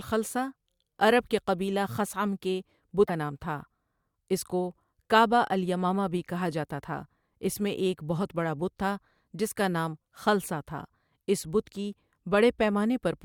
ذوالخلصہ Arab کے قبیلہ خثعم کے بت کا نام تھا اس کو کعبۃ الیمامہ بھی کہا جاتا تھا، اس میں ایک بہت بڑا بت تھا جس کا نام خلصہ تھا، اس بت کی بڑے پیمانہ پر